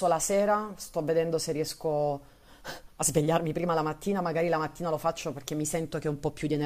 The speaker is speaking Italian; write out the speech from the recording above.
la sera, sto vedendo se riesco a svegliarmi prima la mattina, magari la mattina lo faccio perché mi sento che ho un po' più di